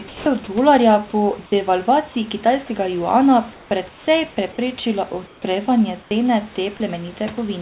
krepitev dolarja po devalvaciji kitajskega juana precej preprečila okrevanje cene te plemenite kovine.